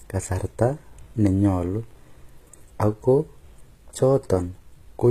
kasarta nenyolu ak ko choton